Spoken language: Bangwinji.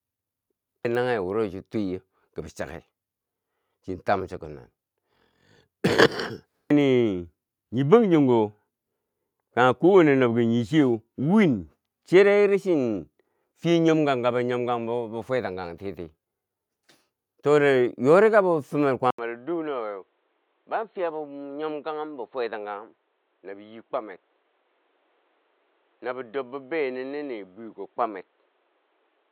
Neghe wuro chi twi yeu kibi chake, chin tam so kinan, nini nyi bangjongo kaghe kowanne nobki nyi chiyeu, win chere ra shin fiye nyom ganga be nyombo ba fwe tankan tiyeti tore yori ka bo fumer kwamaro dou naweu ban fiya bi nyom kanghum bi fwe tankanghum nabiyi kwamer nabi dob bi be yonin nini bwe go kwamer,